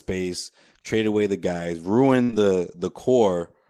space, trade away the guys, ruin the the core